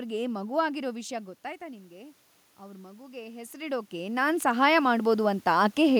ಮಗು ಆಗಿರೋ ವಿಷ್ಯ ಗೊತ್ತಾಯ್ತಾ ನಿಮ್ಗೆ? ಅವ್ರ್ ಮಗುಗೆ ಹೆಸ್ರಿಡೋಕೆ ನಾನ್ ಸಹಾಯ ಮಾಡ್ಬೋದು ಅಂತ ಆಕೆ